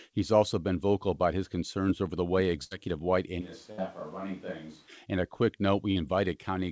He's also been vocal about his concerns over the way Executive White and his staff are running things. And a quick note we invited County